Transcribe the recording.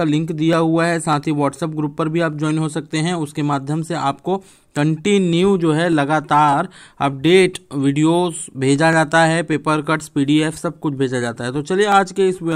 link दिया हुआ है साथ ही व्हाट्सएप ग्रुप पर भी आप ज्वाइन हो सकते हैं उसके माध्यम से आपको कंटिन्यू जो है लगातार अपडेट वीडियोस भेजा जाता है पेपर कट्स पीडीएफ सब कुछ भेजा जाता है तो चलिए आज के इस